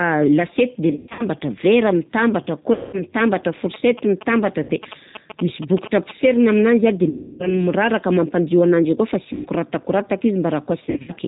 fa lasiety de mitambatra, vera mitambatra, koera mitambatra forsety mitambatra de misy bokotra poserina aminanjy an de miraraka mampandio ananjy akao fa sy mikoratakorataka izy mba roà sy ho vaky,